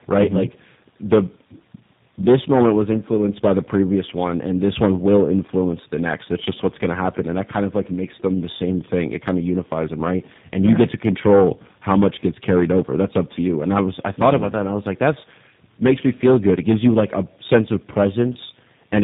right? Mm-hmm. Like the this moment was influenced by the previous one and this one will influence the next that's just what's going to happen and that kind of like makes them the same thing it kind of unifies them right and right. you get to control how much gets carried over that's up to you and i was i thought yeah. about that and i was like that's makes me feel good. It gives you like a sense of presence and